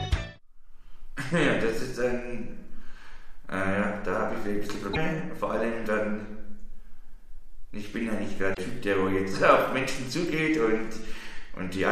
ja, das ist dann, äh, ja, da habe ich ein bisschen Probleme, vor allem dann, ich bin ja nicht gerade Typ, der wo jetzt auf Menschen zugeht und und die